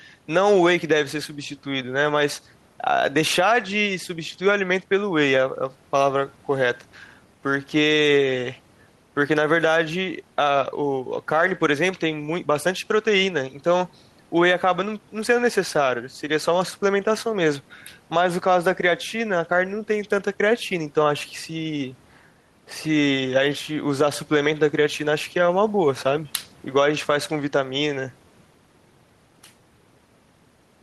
não o whey que deve ser substituído, né? Mas ah, deixar de substituir o alimento pelo whey é a a palavra correta. Porque, porque na verdade, a, o, a carne, por exemplo, tem muito, bastante proteína. Então, o whey acaba não, não sendo necessário. Seria só uma suplementação mesmo. Mas no caso da creatina, a carne não tem tanta creatina. Então, acho que se se a gente usar suplemento da creatina, acho que é uma boa, sabe? Igual a gente faz com vitamina.